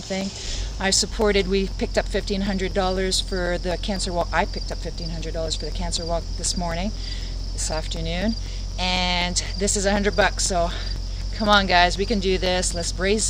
something. I supported. We picked up fifteen hundred dollars for the cancer walk. I picked up fifteen hundred dollars for the cancer walk this morning, this afternoon, and this is a hundred bucks. So, come on, guys, we can do this. Let's raise